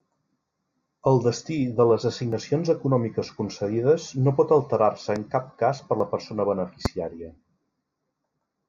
El destí de les assignacions econòmiques concedides no pot alterar-se en cap cas per la persona beneficiària.